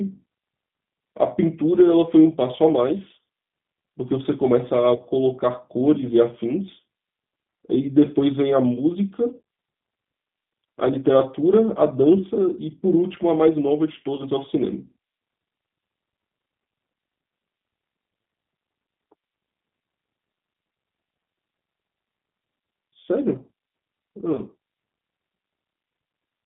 A pintura, ela foi um passo a mais, porque você começa a colocar cores e afins. E depois vem a música, a literatura, a dança e, por último, a mais nova de todas, é o cinema. Sério? Ah.